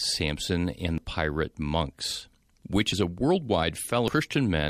Samson and Pirate Monks, which is a worldwide fellowship Christian men